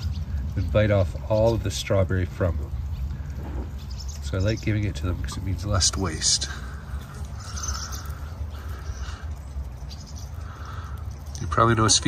and bite off all of the strawberry from them. So I like giving it to them because it means less waste. probably notice